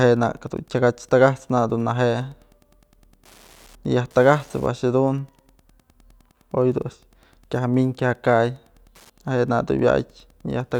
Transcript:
naje'e nak dun tyakach, takaspë nak dun neje'e yaj takat'sëp a'ax jedun oy dun a'ax kya ja'a kya ja kay neje'e nak dun wa'atyë nëyaj